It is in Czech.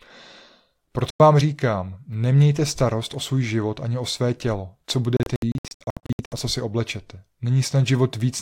Proto vám říkám, nemějte starost o svůj život ani o své tělo, co budete jíst a pít a co si oblečete. Není snad život víc